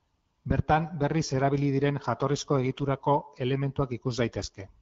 Bertan berriz erabili diren jatorrizko egiturako elementuak ikus daitezke.